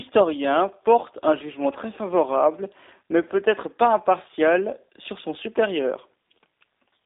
L'historien porte un jugement très favorable, mais peut-être pas impartial, sur son supérieur.